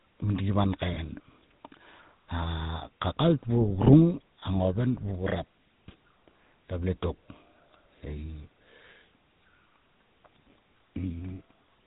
min tgi vankain. A kakal tvu grung. a ngoven tvu grap ta vle tok ei.